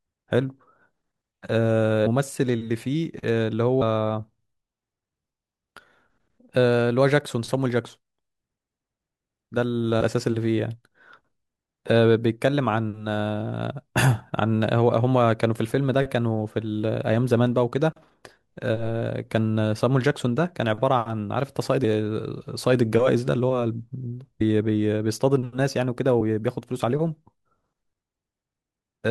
حلو أه الممثل اللي فيه آه، اللي هو آه، اللي هو جاكسون صامويل جاكسون ده الممثل الأساسي اللي فيه يعني آه، بيتكلم عن آه، عن هو هما كانوا في الفيلم ده كانوا في ال- أيام زمان بقى وكده آه، كان سامويل جاكسون ده كان عبارة عن عارف انت صائد الجوائز صائد الجوائز ده اللي هو ال- بي بي بيصطاد الناس يعني وكده وبياخد فلوس عليهم